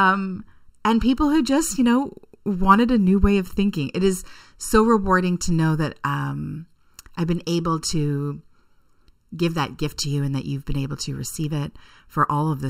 um, and people who just, you know, wanted a new way of thinking. It is so rewarding to know that um, I've been able to give that gift to you and that you've been able to receive it for all of